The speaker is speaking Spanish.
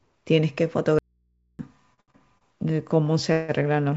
tienes que fotografiarla, de cómo se arreglan los